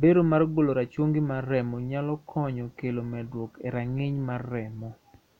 Bero mar golo rachungi mar remo nyalo kelo medruok e rang`iny mar remo.